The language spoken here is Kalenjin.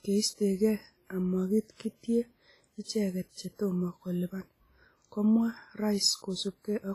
keistegei amakitie icheget che tomo kolipan'' komwa rais kosubgei ak